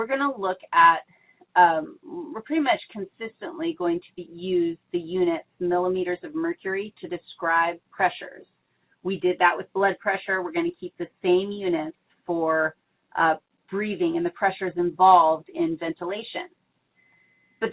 going to look at, um, we're pretty much consistently going to be, use the units millimeters of mercury to describe pressures. We did that with blood pressure. We're going to keep the same units for uh, breathing and the pressures involved in ventilation. But